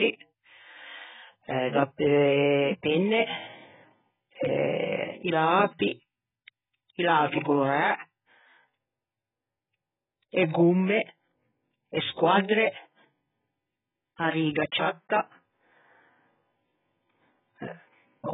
e dapeu e penne, i lapi, i lapi coloræ, e gomme e squaddre, a riga ciatta e bon.